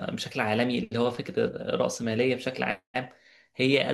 بشكل عالمي اللي هو فكره رأسماليه بشكل عام هي